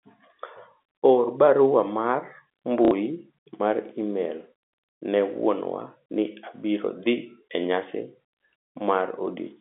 or barua mar mbui mar email ne wuonwa ni abiro dhi e nyasi mar odiochieng